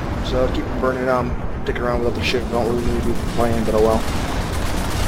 so keep burning them. Um, Sticking around without the shit, don't really need to be playing, but oh well.